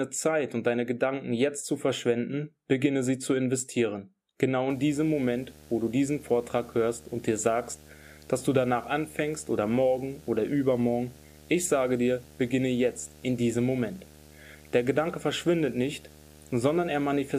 Zeit und deine Gedanken jetzt zu verschwenden, beginne sie zu investieren. Genau in diesem Moment, wo du diesen Vortrag hörst und dir sagst, dass du danach anfängst oder morgen oder übermorgen, ich sage dir, beginne jetzt, in diesem Moment. Der Gedanke verschwindet nicht, sondern er